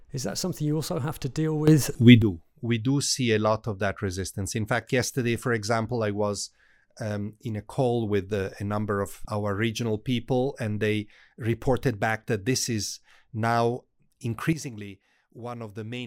Is that something you also have to deal with? We do. We do see a lot of that resistance. In fact, yesterday, for example, I was um, in a call with uh, a number of our regional people, and they reported back that this is now increasingly one of the main